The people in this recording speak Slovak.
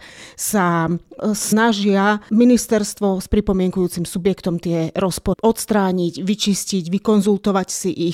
sa e, snažia ministerstvo s pripomienkujúcim subjektom tie rozpory odstrániť, vyčistiť, vykonzultovať si